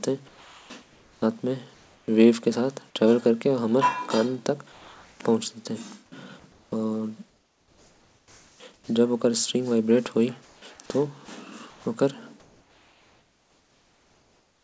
आऊ ओ वेव के सहारा म हमर कान तक जाते। वाइब्रेशन जो